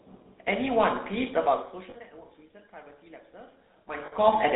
anyone peeved about the social network's recent privacy lapses might scoff at